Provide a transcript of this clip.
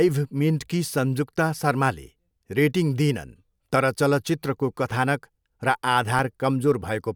लाइभमिन्टकी सन्जुक्ता शर्माले रेटिङ दिइनन् तर चलचित्रको कथानक र आधार कमजोर भएको